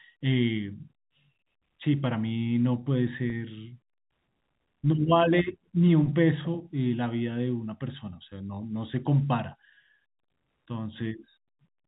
eh, sí, para mí no puede ser, no vale ni un peso eh, la vida de una persona, o sea, no, no se compara. Entonces,